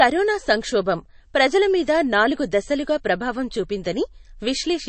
corona సంక్షోభం ప్రజల మీద నాలుగు దశలుగా ప్రభావం చూపిందని